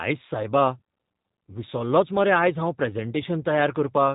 आयस्स सायबा! विसल्लोंच मरे आयज हांव प्रॅजेंटेशन तयार करपाक!